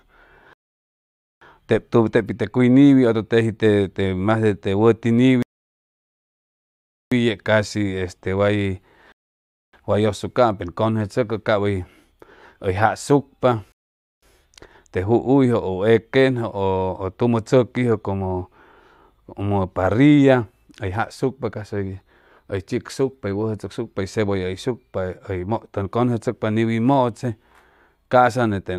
tep pi te cuy niwi otro teji te te majde te wʉti niwi yeg casi este way way yʉsucaam pen cʉnʉcechʉcʉ cap hʉy hʉy jasucpa te juhuyjʉ ʉ equenjʉ ʉ tumʉ tzʉquijʉ como como parilla hʉy jasucpa cas hʉy hʉy chicsucpa hʉy wʉjʉ chʉcsuycpa hʉy cebolla hʉyshucpa hʉy mʉt tʉn cʉcʉcechʉcpa niwi mʉche ca'sa nete